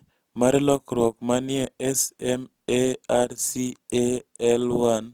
mar lokruok manie SMARCAL1